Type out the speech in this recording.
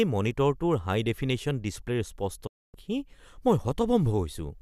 মনিটৰটোৰ high definition ডিছপ্লে'ৰ স্পষ্টতা দেখি মই হতভম্ব হৈছোঁ।